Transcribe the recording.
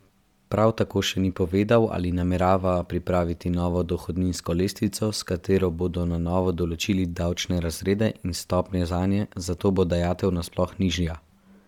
Prav tako še ni povedal, ali namerava pripraviti novo dohodninsko lestvico, s katero bodo na novo določili davčne razrede in stopnje zanje, zato bo dajatev nasploh nižja.